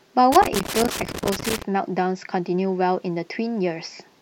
but what if those explosive meltdowns continue well in the tween years